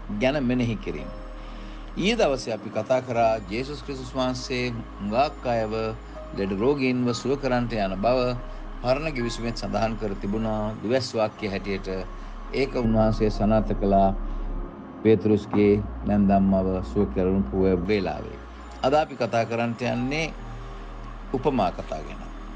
ගැන මෙනෙහි කිරීම. ඊයේ දවසේ අපි කතා කරා ජේසුස් ක්‍රිස්තුස් වහන්සේ මුගක් අයව ලෙඩ රෝගීන්ව සුව කරන්නට යන බව පරණ කිවිසුමෙන් සඳහන් කර තිබුණා දිවස් වාක්‍ය හැටියට ඒක උන්වහන්සේ සනාථ කළා පේතෘස්ගේ නැන්දම්මව සුව කරනු පුව වේලාවේ. අද අපි කතා කරන්නට යන්නේ උපමා කතා ගැන.